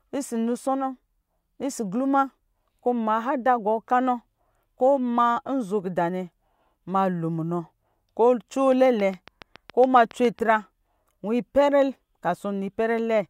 ɔsɔ naɔ sɔnɔ ɔsɔ gluma kɔ ɔma hada gɔɔ kanɔ kɔɔma nzo gida nɛ ma lo munɔ kɔ ɔcoo lɛlɛ kɔ ɔma a cweetra mailpɛrɛ kɔ asɔ lɛɛ